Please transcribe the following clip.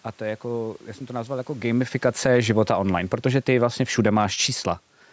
A to je jako, já jsem to nazval jako gamifikace života online, protože ty vlastně všude máš čísla